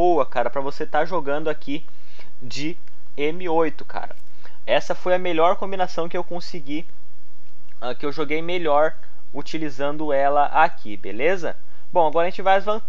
boa, cara, para você estar tá jogando aqui de M8, cara. Essa foi a melhor combinação que eu consegui ah, que eu joguei melhor utilizando ela aqui, beleza? Bom, agora a gente vai às